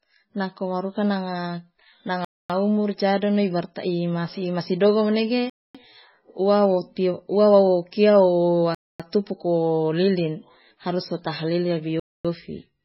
Nako maruka nanga nanga umur jadono imasi dogo manege uwa wo tio uwa okia wa tupuku o lilin harus wo tahlil lebe iofi.